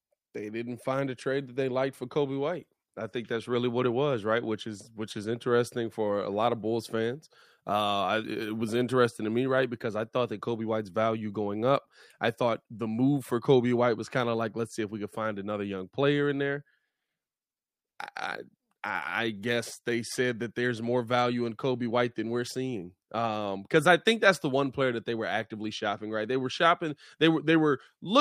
they didn't find a trade that they liked for Coby White. I think that's really what it was, right? Which is which is interesting for a lot of Bulls fans. Uh, I, it was interesting to me, right? Because I thought that Coby White's value going up. I thought the move for Coby White was kind of like, let's see if we could find another young player in there. I, I, I guess they said that there's more value in Coby White than we're seeing. Um, because I think that's the one player that they were actively shopping, right? They were shopping, they were they were